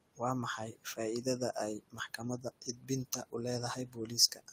Waa maxay faa'iidada ay maxkamadda edbinta u leedahay booliiska?